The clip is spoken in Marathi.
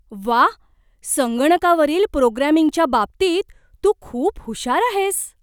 व्वा! संगणकावरील प्रोग्रामिंगच्या बाबतीत तू खूप हुशार आहेस.